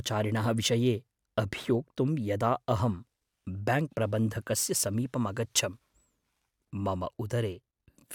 विषये अभियोक्तुं यदा अहं ब्याङ्क्प्रबन्धकस्य समीपम् अगच्छं, मम उदरे